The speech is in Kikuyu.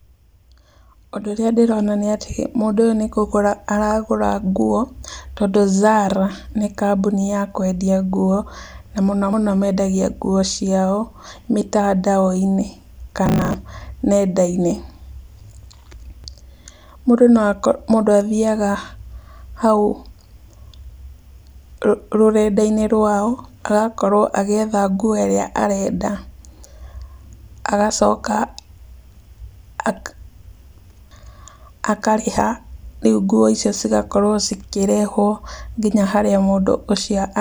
Ũndũ ũrĩa ndĩrona nĩ atĩ, mũndũ ũyũ nĩ kũgũra aragũra ngũo. Tondũ Zara nĩ kambũni ya kwendia ngũo na mũno mũno mendagia ngũo ciao mĩtandao-inĩ kana nenda-inĩ. Mũndũ no ako mũndũ athiaga haũ rũ rũrenda-inĩ rwao, agakorwo agĩetha ngũo ĩrĩa arenda, agacoka aka akarĩha, rĩũ ngũo icio cigakorwo ikĩrehwo nginya harĩa mũndũ ũcio